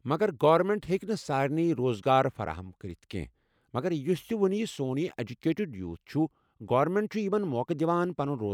مگر گورمینٹ ہٮ۪کہِ نہٕ سارنٕے روزگار فراہم کٔرتھ کینٛہہ مگر یُس تہِ وۄنۍ سون یہِ اٮ۪جوکیٹِڈ یوٗتھ چھُ گورمینٹ چھُ یِمن موقع دِوان پنُن